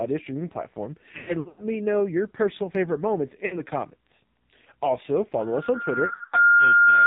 audio streaming platform and let me know your personal favorite moments in the comments. Also, follow us on Twitter at PostmodArtPod